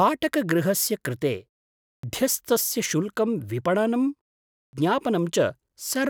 भाटकगृहस्य कृते मध्यस्थस्य शुल्कं विपणनं विज्ञापनं च